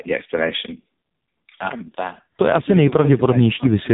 likely explanation. Um, that to je asi nejpravděpodobnější